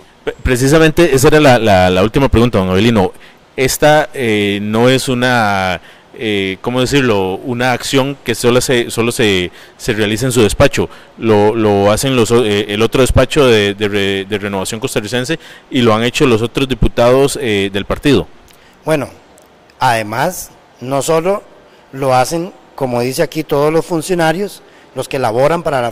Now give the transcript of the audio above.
Precisamente esa era la, última pregunta, don Abelino... Esta eh, no es una, eh, ¿cómo decirlo?, una acción que solo se, solo se, realiza en su despacho. Lo, hacen los, eh, el otro despacho de, de, Renovación Costarricense y lo han hecho los otros diputados del partido. Bueno, además, no solo lo hacen, como dice aquí, todos los funcionarios, los que laboran para la